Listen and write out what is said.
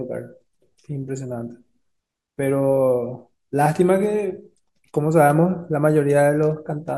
tocar. Impresionante. Pero lástima que, como sabemos, la mayoría de los